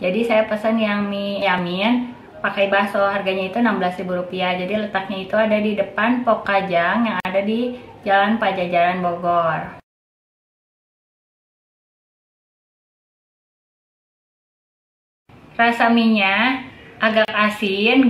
Jadi saya pesan yang mie yamin pakai bakso, harganya itu Rp16.000. Jadi letaknya itu ada di depan Pokajang yang ada di Jalan Pajajaran Bogor. Rasa mie-nya agak asin,